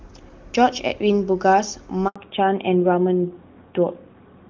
George Edwin Bogaars Mark Chan and Raman Daud